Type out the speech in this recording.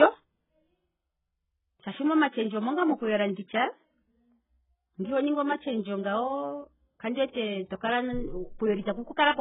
shaashi momatshendjo omo ngaa moku yola nditsha, shaashi omuntu nge iho ningi omatshendjo oku yola itaku ku kala po